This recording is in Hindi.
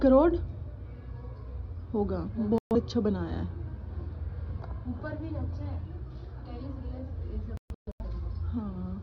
करोड़ होगा बहुत अच्छा बनाया है ऊपर भी अच्छा है हाँ